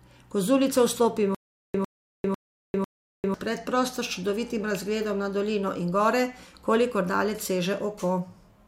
Ko z ulice vstopimo predprostor s čudovitim razgledom na dolino in gore, kolikor daleč seže oko.